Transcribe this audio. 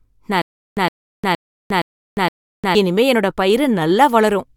நல்ல இனிமே என்னோட பயிரு நல்லா வளரும்.